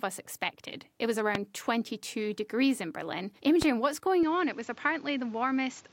us expected. It was around 22 degrees in Berlin. Imogen, what's going on? It was apparently the warmest